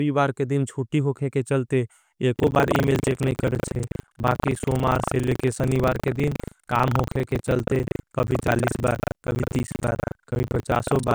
बार के दिन छूटी होखे के चलते एको बार इमेल चेक। नहीं करेचे बाकि सोमार से लेके सनिवार के दिन काम होखे। के चलते कभी बार कभी बार कभी बार